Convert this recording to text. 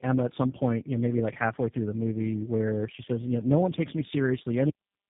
Emma at some point, you know, maybe like halfway through the movie, where she says, you know, no one takes me seriously